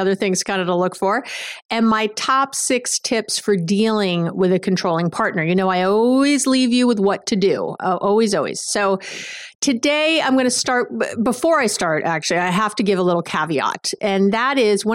other things kind of to look for, and my top six tips for dealing with a controlling partner. You know, I always leave you with what to do, uh, always, always. So today I'm going to start, before I start, actually, I have to give a little caveat. And that is when